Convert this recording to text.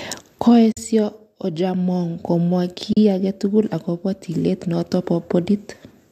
Koesyo Ojaamong komwa ki age tugul agobo tilet noto ba bodit